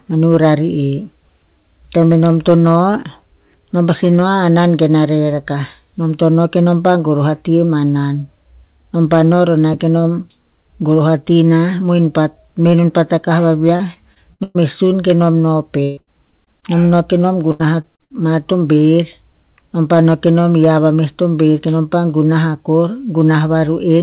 manu rarie. Tem enom to no nom pasi no, hanan gen o reh rakah, nom to no kenom pa goroh ati hanan. Nom pa no kenom goroh vati nah, mohin pa menon pa takah vaviah, kenom sun kenom no pet, nom no kenom gunah mea tomber, nom pa no kenom hiav a mea tomber kenom pa gunah akor gunah va ru'en.